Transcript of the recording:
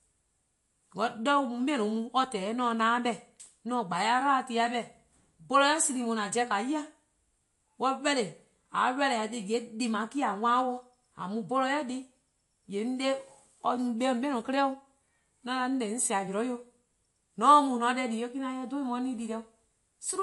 Because 'de :dha 'on 'bei'-a mu-a 'de :tehn 'on se na-a 'beh-dih: 'on se 'gbeh-a 'dlu :dhe-eh 'beh-dih: border 'i :gwie:+ :an pobo-a 'ya, :mor :a ready, :mor on ready. :yee' deh+ :on 'ye-a :yee' deh+ :dao' me-: :a wan-dih' dih, ;a mu border 'i deh+-dih, :yee' 'on 'de on no 'kpa 'o :on 'bei' 'klei' 'o, :mor 'on 'da 'on :de on sia' zean' 'o, :mor :on se mu :on :se-' deh di 'o, :yee' 'on 'da :mor eh 'dhu eh mor 'on 'bor deh di-eh 'o, :gwie: